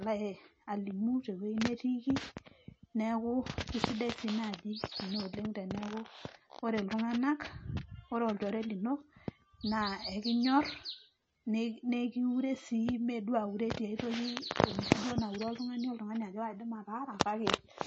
alo alimu tewueji netiiki neeku isidai sii naaji ina oleng teneeku ore iltung'anak ore olchore lino naa ekinyorr nee nekiure sii meduo aure tiae toki enoshi duo naure oltung'ani ajo kaidim ataara kake